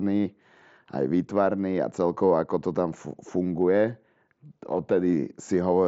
aj výtvarný a celkovo ako to tam funguje. Odtedy si